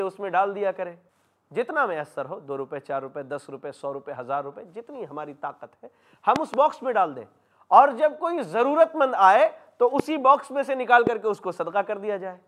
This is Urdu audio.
اس میں ڈال دیا کرے جتنا میسر ہو دو روپے چار روپے دس روپے سو روپے ہزار روپے جتنی ہماری طاقت ہے ہم اس باکس میں ڈال دیں اور جب کوئی ضرورت مند آئے تو اسی باکس میں سے نکال کر کے اس کو صدقہ کر دیا جائے